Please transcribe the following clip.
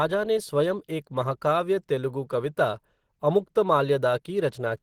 राजा ने स्वयं एक महाकाव्य तेलुगु कविता, अमुक्तमाल्यदा की रचना